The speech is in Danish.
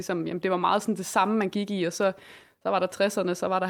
ligesom, jamen, det var meget sådan det samme, man gik i, og så, så var der 60'erne, så var der